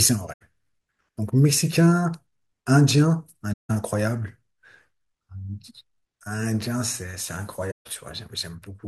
épicé en vrai. Donc, mexicain, indien, indien incroyable. Indien, c'est c'est incroyable, tu vois, j'aime j'aime beaucoup.